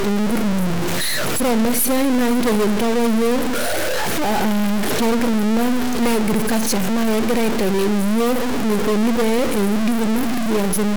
tenkurrman. Ore ena siai naa ekitayioloito apa yiiok aa too tunganak le agriculture naa kegira aitengen iyiook eneikoni pee euni kuni viasini.